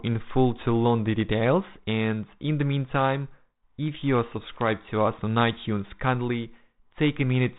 in full to learn the details, and in the meantime, if you are subscribed to us on iTunes, kindly take a minute